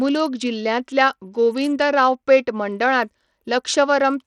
मुलुगू जिल्ह्यांतल्या गोविंदरावपेट मंडळांत लक्षवरम